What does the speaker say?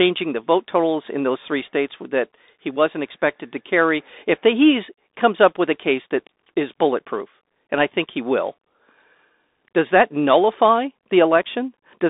changing the vote totals in those three states that he wasn't expected to carry. If he comes up with a case that is bulletproof, and I think he will, does that nullify the election? Does